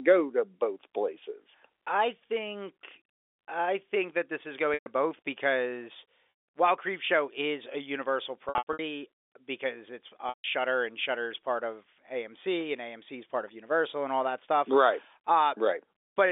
go to both places. I think I think that this is going to both because while Creepshow is a universal property because it's uh, Shudder and Shudder's part of AMC and AMC's part of Universal and all that stuff. Right. Uh, right. But